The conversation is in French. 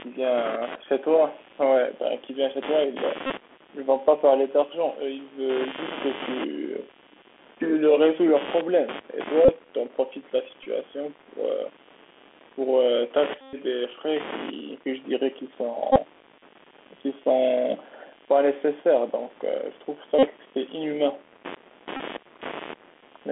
qui viennent chez toi, ouais, ben, qui viennent chez toi, ils ne vont pas parler d'argent. Eux, Ils veulent juste que tu, tu leur résous leurs problèmes. Et toi, tu en profites de la situation pour, euh, pour euh, taxer des frais qui, que je dirais qui sont qui sont pas nécessaires. Donc, euh, je trouve ça que c'est inhumain. Mais